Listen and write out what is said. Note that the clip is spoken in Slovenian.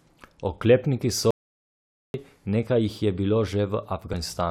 Oklepniki so nekaj jih je bilo že v Afganistanu.